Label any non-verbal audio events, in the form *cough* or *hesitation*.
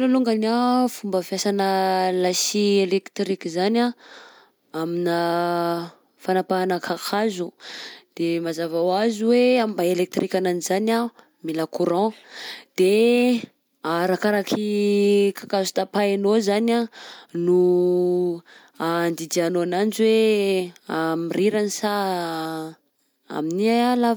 alongany anh fomba fiasanà lasia elektrika zany anh aminà fanapahana kakazo de mazava ho azy hoe am'maha-elektrika ananjy zany anh mila courant, de arakaraky kakazo tapahinao zany anh no andidianao ananjy hoe *hesitation* am'rirany sa amin'ny halavany.